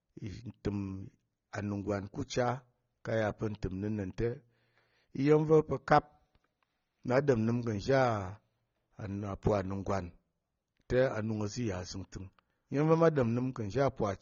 ntəm anungwan ku ucha ka̱ yà pa̱ ntəm nnəna̱n te iya̱m va̱ pa̱ kap mma ɗom nnənəm ka̱ nzhi apo anungwan te mi nəm ka̱ anung zəngtəng. Iya̱m va̱ mma ɗom nnəm ka̱ nzhi apo